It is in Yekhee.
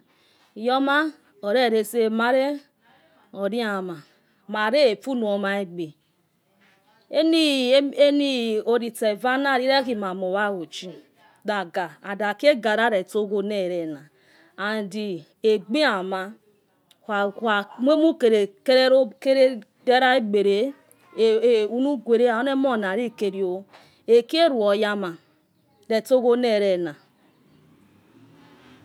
iyoma orelese male. oriama. au efunoyo ma egbe. enieni olitsa, eva. liltmamowa. auchi naga and ekiagalaretso guonelena. ande egbo yama, okhamuamu lestsola egbe. nuguare enemona, likere oh okewoyama, retsoguonelena.